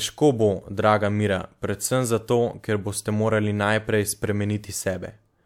Težko bo, draga Mira, predvsem zato, ker boste morali najprej spremeniti sebe.